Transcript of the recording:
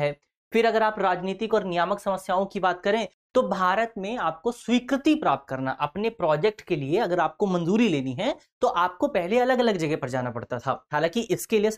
है फिर अगर आप राजनीतिक और नियामक समस्याओं की बात करें तो भारत में आपको स्वीकृति प्राप्त करना अपने प्रोजेक्ट के लिए अगर आपको मंजूरी लेनी है तो आपको पहले अलग अलग जगह पर जाना पड़ता था हालांकि इसके लिए